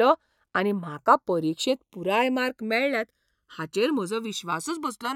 आनी म्हाका परीक्षेंत पुराय मार्क मेळ्ळ्यात हाचेर म्हजो विश्वासूच बसलोना.